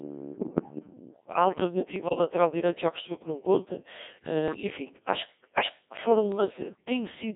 o, a alternativa ao lateral direito já percebeu que não conta. Uh, enfim, acho que acho que foram demasi... têm sido